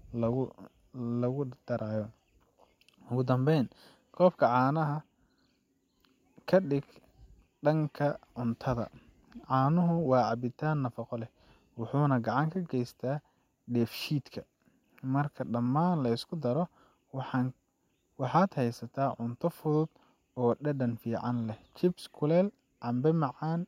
lagucuno, oo lagudardarayo, ogu dambeyn koobka canaxa kadib danka cuntada, caanaxu wa cunta nafaga leh, wuxuna gacan gaqeyta bedshiitka, marka daman liskudaro waxan, waxad xaysata cunta fudud oo dadan fican leh, chips kulul iyo cambo macan